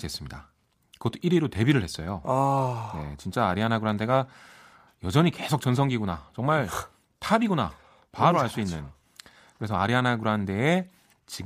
차지했습니다. 그것도 1위로 데뷔를 했어요. 아. 네, 진짜 아리아나 그란데가 여전히 계속 전성기구나. 정말 탑이구나. 바로 알 수 있는. 그래서 아리아나 그란데의